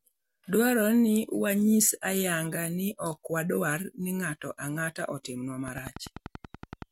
Dwarore ni wanyis ayanga ni ok wadwar ni ng'ato ang'ata otimnwa marach.